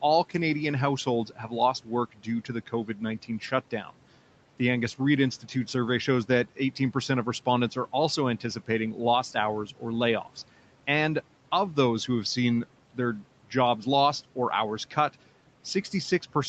all Canadian households have lost work due to the COVID 19 shutdown. The Angus Reid Institute survey shows that 18% of respondents are also anticipating lost hours or layoffs. And of those who have seen their jobs lost or hours cut, 66%